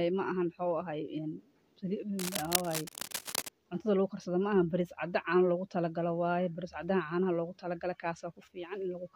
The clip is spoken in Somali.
ma ahan waxuu ahay Mm, waaye cuntada lagu karsado ma baris cada cadda caano loogu talagalo waaye bariis caddaha caanaha loogu talagala kaasaa ku fiican in lagu